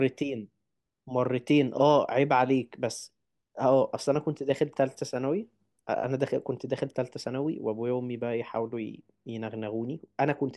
مرتين مرتين اه عيب عليك بس اه اصل انا كنت داخل ثالثه ثانوي آه، انا داخل كنت داخل ثالثه ثانوي وابويا وامي بقى يحاولوا ي- ينغنغوني انا كنت